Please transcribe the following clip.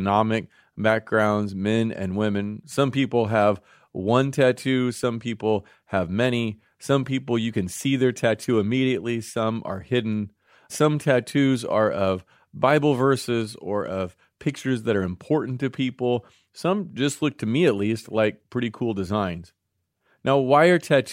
economic backgrounds, men and women. Some people have one tattoo, some people have many. Some people you can see their tattoo immediately, some are hidden. Some tattoos are of Bible verses or of pictures that are important to people. Some just look to me at least like pretty cool designs. Now, why are tattoos